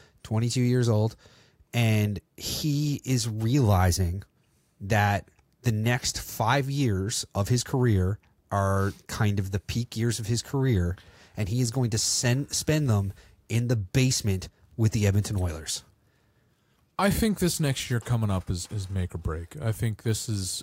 22 years old. And he is realizing that the next five years of his career are kind of the peak years of his career. And he is going to send, spend them in the basement with the Edmonton Oilers. I think this next year coming up is, is make or break. I think this is